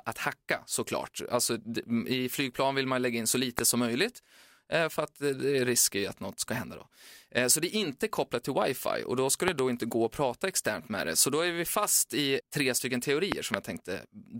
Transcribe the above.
att hacka såklart. Alltså, i flygplan vill man lägga in så lite som möjligt Eh, för att eh, det är risk att något ska hända då. Eh, så det är inte kopplat till wifi och då ska det då inte gå att prata externt med det. Så då är vi fast i tre stycken teorier som jag tänkte dra